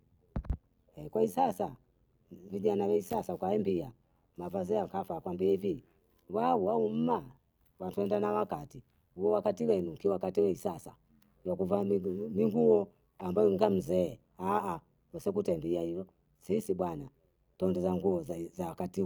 koi sasa, vijana waisasa ukawaambia mavazi haya kafa, kwambia hivi wao wawe mma watwenda na wakati, huo wakati wenu nkio wakati wei sasa wa kuvaa minguo ambayo mvaa mzee kwasabu tangia hiuku sisi bana twaingiza nguo za- za wakati